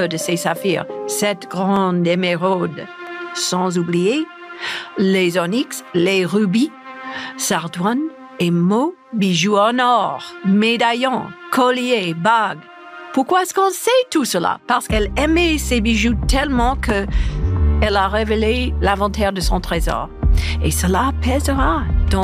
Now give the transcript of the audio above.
de ces saphirs, sept grandes émeraudes, sans oublier les onyx, les rubis, et mots bijoux en or, médaillons, colliers, bagues. Pourquoi est-ce qu'on sait tout cela Parce qu'elle aimait ces bijoux tellement que elle a révélé l'inventaire de son trésor. Et cela pèsera dans